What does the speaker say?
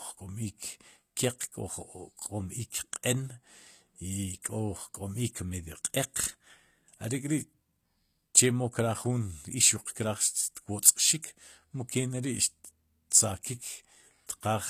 jk'om iik keq k'o jk'om iik q'een i k'o jk'oom iik medio q'eeq are'k'ri chemo kraaj juun ixuq kraaj xtwotz'xiik mu keneri'ttzakik tqaaj